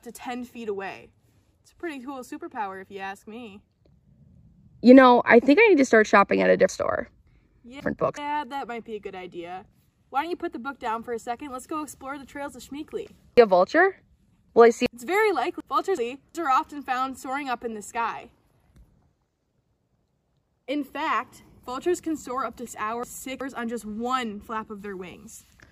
to 10 feet away. It's a pretty cool superpower if you ask me. You know, I think I need to start shopping at a different bookstore. Yeah, that might be a good idea. Why don't you put the book down for a second? Let's go explore the trails of Schmeeckle. Will I see a vulture? It's very likely. Vultures are often found soaring up in the sky. In fact, vultures can soar up to six hours on just one flap of their wings.